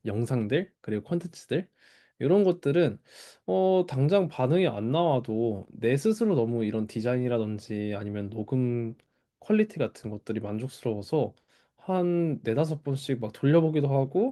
영상들 그리고 콘텐츠들 이런 것들은 어, 당장 반응이 안 나와도 내 스스로 너무 이런 디자인이라든지 아니면 녹음 퀄리티 같은 것들이 만족스러워서 한 네다섯 번씩 막 돌려보기도 하고